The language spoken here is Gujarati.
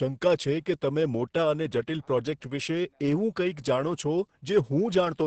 શંકા છે કે તમે મોટા અને જટિલ પ્રોજેક્ટ વિશે એવું કંઈક જાણો છો જે હું જાણતો